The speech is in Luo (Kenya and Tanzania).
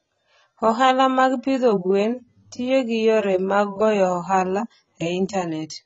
Ohala mag pidho gwen tiyo gi yore mag goyo ohala e intanet.